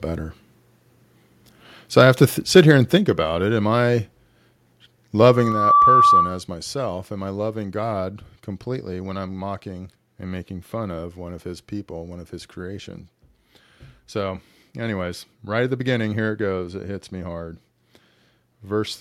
better. So I have to th- sit here and think about it. Am I loving that person as myself? Am I loving God completely when I'm mocking and making fun of one of his people, one of his creations. So, anyways, right at the beginning, here it goes. It hits me hard. Verse